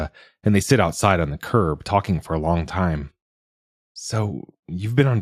and they sit outside on the curb talking for a long time. So, you've been on